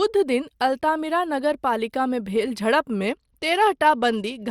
बुधदिन अल्तामिरा नगर पालिकामे भेल झड़पमे तेरहटा बन्दी